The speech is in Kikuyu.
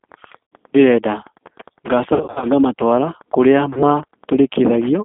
ndĩrenda. Ngacoka ngamatwara kũrĩa matũrĩkithagio,